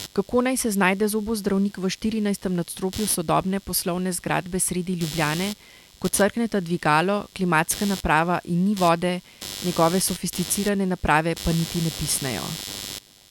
Kako naj se znajde zobozdravnik v štirinajstem nadstropju sodobne poslovne zgradbe sredi Ljubljane, ko crkneta dvigalo, klimatska naprava in ni vode, njegove sofisticirane naprave pa niti ne pisnejo?